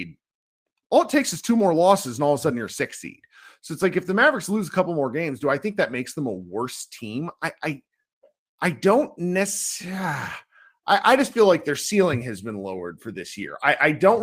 All it takes is two more losses, and all of a sudden you're a six seed. So it's like if the Mavericks lose a couple more games, do I think that makes them a worse team? I I, I don't necessarily. I, I, just feel like their ceiling has been lowered for this year. I, I don't